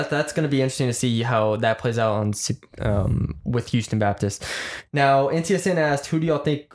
that, that's going to be interesting to see how that plays out on um, with Houston Baptist. Now, NTSN asked, who do y'all think